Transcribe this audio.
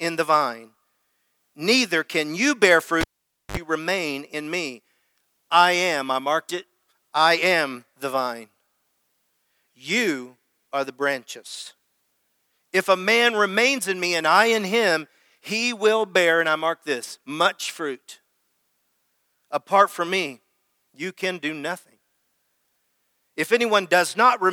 in the vine. Neither can you bear fruit you remain in me. I am, I marked it, I am the vine. You are the branches. If a man remains in me and I in him, he will bear, and I mark this, much fruit. Apart from me, you can do nothing. If anyone does not